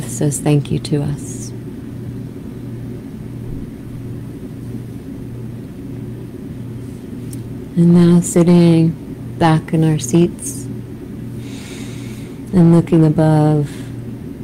says thank you to us. And now sitting back in our seats and looking above.